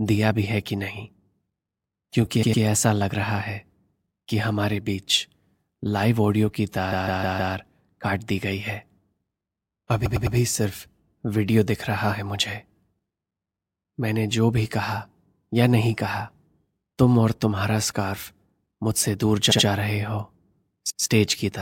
दिया भी है कि नहीं क्योंकि ऐसा लग रहा है कि हमारे बीच लाइव ऑडियो की तार काट दी गई है अभी सिर्फ वीडियो दिख रहा है मुझे मैंने जो भी कहा या नहीं कहा तुम और तुम्हारा स्कार्फ मुझसे दूर जा रहे हो स्टेज की